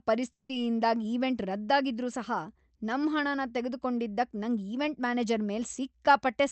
ಪರಿಸ್ಥಿತಿಯಿಂದಾಗ್ event ರದ್ದ್ ಆಗಿದ್ರೂ ಸಹ ನಮ್ ಹಣನ ತೆಗ್ದು ಕೊಂಡಿದ್ದಕ್ ನಂಗ್ ಈವೆಂಟ್ ಮ್ಯಾನೇಜರ್ ಮೇಲೆ ಸಿಕ್ಕಾಪಟ್ಟೆ